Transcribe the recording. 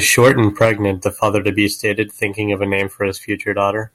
short and pregnant", the father-to-be stated, thinking of a name for his future daughter.